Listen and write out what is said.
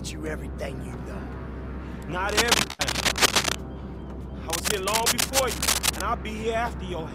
you everything you know. Not everything. I was here long before you, and I'll be here after your